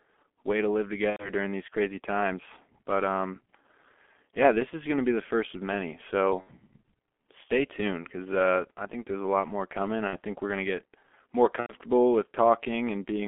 way to live together during these crazy times. But um, yeah, this is going to be the first of many. So stay tuned because uh, I think there's a lot more coming. I think we're going to get more comfortable with talking and being